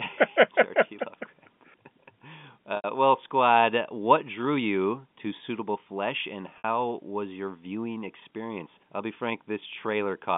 HRT Lovecraft. Uh, well, squad, what drew you to Suitable Flesh and how was your viewing experience? I'll be frank, this trailer caught